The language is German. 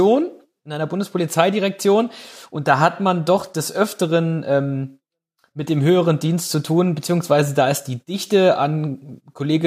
in einer Bundespolizeidirektion und da hat man doch des Öfteren ähm, mit dem höheren Dienst zu tun, beziehungsweise da ist die Dichte an Kolleginnen